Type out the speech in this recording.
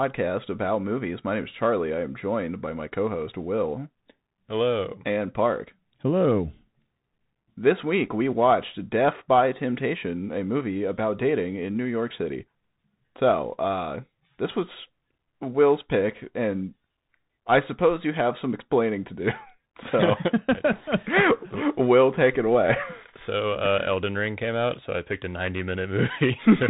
podcast about movies. My name is Charlie. I am joined by my co-host Will. Hello. And Park. Hello. This week we watched Def by Temptation, a movie about dating in New York City. So, uh this was Will's pick and I suppose you have some explaining to do. So, Will take it away. So uh, Elden Ring came out, so I picked a 90 minute movie so